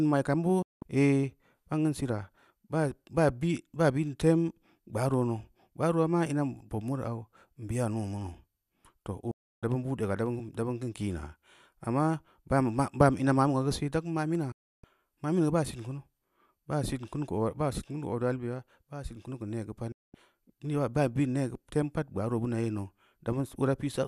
‘i’ mai ka’am bo’o ‘eii’ am ga an siira’a ba’a ba’a bii ba’a biin tema gbaro’o naʊ gbara’o ma’a inaa bob ma a yoo an biya’a nu’u ma naʊ toh o’ da ban bo’ot e’ga’a da’a ban da’a ɓan kən kiina’a amma ba’an bə ma’an bəan inəa ma’a min bə gə sé ta’al ma’a min na’a ma’a min ga na’a sitku’unu’u ku ot woal beya’a ba’a sitku’unun ku ne gə tem pa’at gbaro’o ra ban aye naʊ ka’an ga o’ ra’a pii sa’a